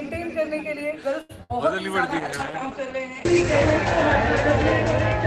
maintain करने के लिए बहुत बदलनी पड़ती है अच्छा